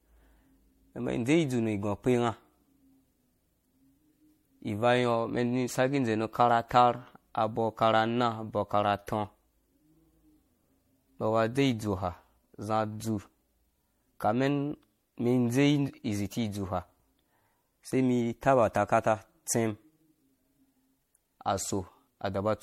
mɛn ba idze idzu ni dɔkpe nga ivangyɔ amɛn ni saki dze nu karha ataar abɔɔ karha anaa abɔɔ karha atɔ mbɔ ba dze idzuha zi dzu kame mi dze ziti idzuha sei mi tabata kata utsɛm aso adɔba